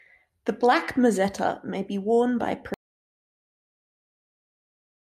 The black mozzetta may be worn by priests